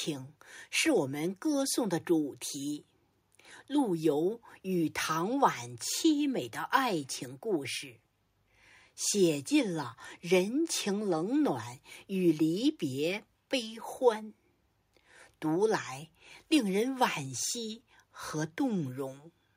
情是我们歌颂的主题。陆游与唐婉凄美的爱情故事，写尽了人情冷暖与离别悲欢，读来令人惋惜和动容。